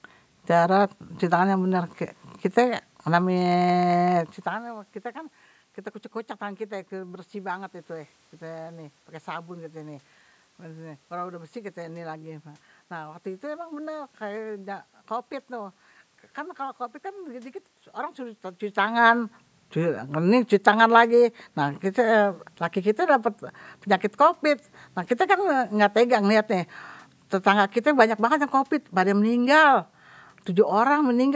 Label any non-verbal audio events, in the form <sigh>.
Cara cuci tangan yang bener, kite namanye cuci tangan kan kite kucek kucekkan tangan kite ampe bersih banget. pake sabun <hesitation> kalo udah bersih kite ini lagi. waktu itu emang bener covid tuh, kan kalo covid kan dikit dikit kite disuruh cuci tangan, cuci tangan lagi, nah laki kite dapet penyakit covid, nah kite kan ga tega lihatnye. tetanga kite banyak banget yang pade covid, pade meninggal tujuh orang meninggal,